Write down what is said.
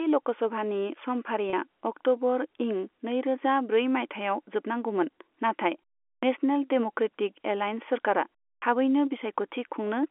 ल'कसभानि समफारिया अक्ट'बर इं नैरोजा ब्रै माइथायाव जोबनांगौमोन, नाथाय नेशनेल देम'क्रेटिक एलाइएन्स सोरखारा थाबैनो बिसायख'थि खुंनो